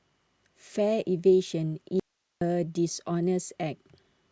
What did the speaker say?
fare evasion is A dishonest act